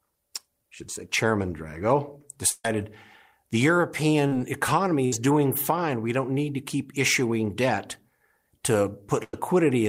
should say Chairman Draghi, decided the European economy is doing fine. We don't need to keep issuing debt to put liquidity